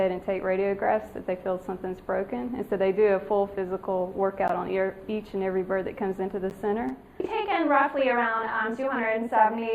and take radiographs if they feel something's broken. And so they do a full physical workout on each and every bird that comes into the center. We take in roughly around um, 270,